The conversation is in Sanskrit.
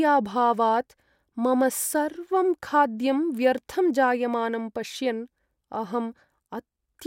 शैत्याभावात् मम सर्वं खाद्यं व्यर्थं जायमानं पश्यन् अहम्